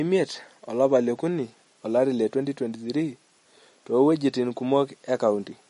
olapa le okuni 2023 too wuejitin kumok e kaunti.